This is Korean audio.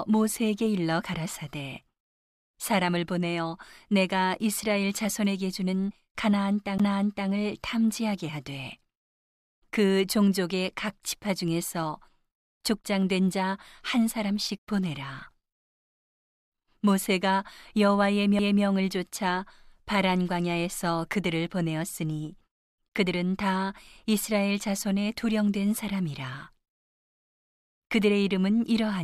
모세에게 일러 가라사대 사람을 보내어 내가 이스라엘 자손에게 주는 가나안 땅을 탐지하게 하되 그 종족의 각 지파 중에서 족장된 자 한 사람씩 보내라 모세가 여호와의 명을 조차 바란 광야에서 그들을 보내었으니 그들은 다 이스라엘 자손의 두령된 사람이라 그들의 이름은